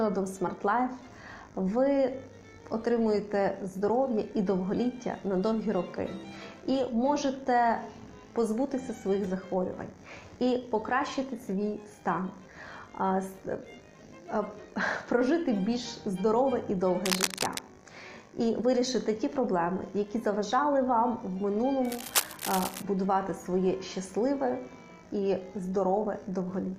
приладом Smart Life, ви отримуєте здоров'я і довголіття на довгі роки, і можете позбутися своїх захворювань і покращити свій стан, прожити більш здорове і довге життя і вирішити ті проблеми, які заважали вам в минулому е, будувати своє щасливе і здорове довголіття.